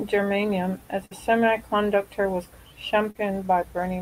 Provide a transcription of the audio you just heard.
silicon-germanium as a semiconductor was championed by Bernie